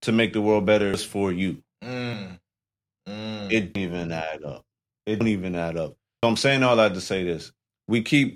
to make the world better just for you. Mm. Mm. It even add up. It don't even add up. So I'm saying all that to say this. We keep